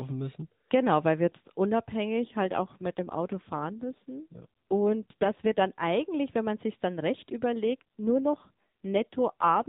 müssen. Genau, weil wir jetzt unabhängig halt auch mit dem Auto fahren müssen. Ja. Und dass wir dann eigentlich, wenn man sich dann recht überlegt, nur noch netto